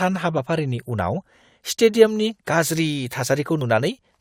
हाबाफारिनि उनाव स्टेडियामनि गाज्रि थासारिखौ नुनानै